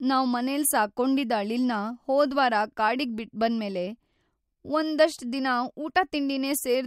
ನಾವ್‌ ಮನೆಲ್ ಸಾಕ್ಕೊಂಡಿದ್ದ್ ಅಳಿಲ್‌ನ ಹೋದ್ವಾರ ಕಾಡಿಗ್ ಬಿಟ್ಬಂದ್ಮೇಲೆ ಒಂದಷ್ಟ್‌ ದಿನ ಊಟ ತಿಂಡಿನೇ